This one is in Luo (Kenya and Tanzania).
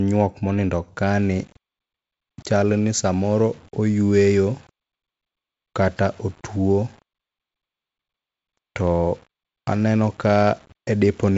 nyuok monindo kani chal ni samoro oyweyo, kata otuwo. To aneno ka e deponi